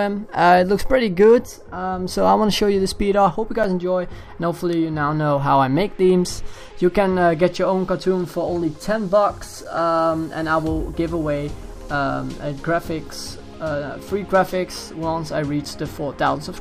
him. Uh, it looks pretty good. Um, so I want to show you the speed art. Hope you guys enjoy. And hopefully you now know how I make themes. You can uh, get your own cartoon for only 10 bucks. Um, and I will give away um, a graphics uh, free graphics once I reach the 4,000